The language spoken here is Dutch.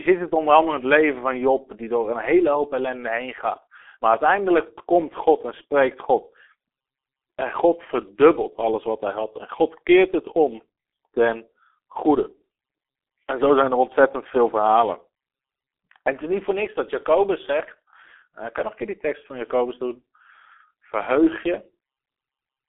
ziet het onder andere in het leven van Job, die door een hele hoop ellende heen gaat. Maar uiteindelijk komt God en spreekt God. En God verdubbelt alles wat hij had. En God keert het om ten goede. En zo zijn er ontzettend veel verhalen. En het is niet voor niks dat Jacobus zegt uh, kan je nog een keer die tekst van Jacobus doen? Verheug je